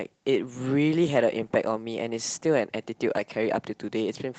it really had a impact on me and it's still an attitude I carry up to today it's been